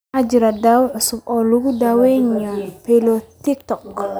Ma jiraan daawayn cusub oo lagu daweeyo pili tortika?